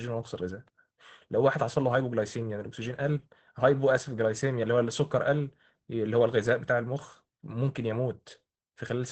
ونقص الغذاء لو واحد حصل له هايبوجلايسيميا يعني الاكسجين قل هايبو اسف جلايسيميا اللي هو السكر قل اللي هو الغذاء بتاع المخ ممكن يموت في خلال